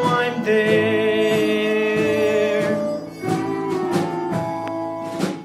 I'm there.